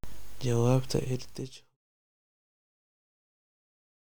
Jawaabta EdTech Hub ee masiibada Covid sagaal iyo tobbaan